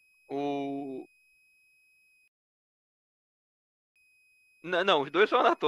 o N- Não, os dois são